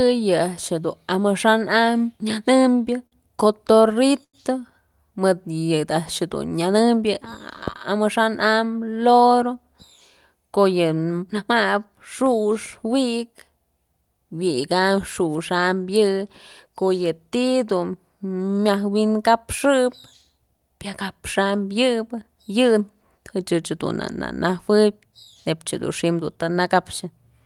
yë a'ax jedun amaxa'an am nyanënbyë cotorrito mëd yë a'ax dun nyënëmbyë amaxa'an am loro, ko'o yë namap xu'ux, wi'ikë, wi'ikam xuxam yë, ko'o yé ti'i dum myaj wi'ikapxëp pyakapxam yëbë yëch ëch dun na najuëb neybch dun xi'im të nëkapxyë.